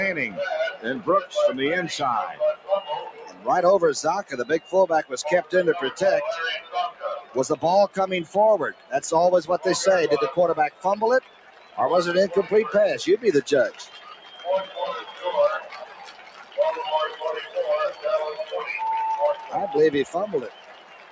Fanning and Brooks from the inside right over Csonka. The big fullback was kept in to protect. Was the ball coming forward? That's always what they say. Did the quarterback fumble it, or was it an incomplete pass? You be the judge. I believe he fumbled it.